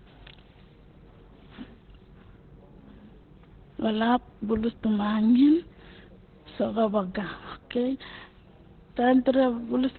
xap bulus tomangain soxa vaga okay tae dira bulus